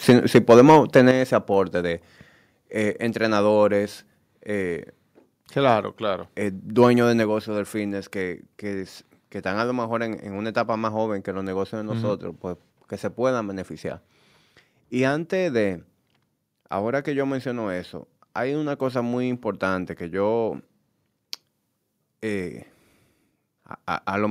si, podemos tener ese aporte de eh, entrenadores, eh, claro, claro. Eh, dueños de negocios del fitness que, que, están a lo mejor en, una etapa más joven que los negocios de nosotros, pues que se puedan beneficiar. Y antes de, ahora que yo menciono eso, hay una cosa muy importante que yo... Eh, a, lo